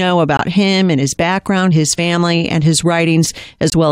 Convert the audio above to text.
know about him and his background, his family, and his writings, as well as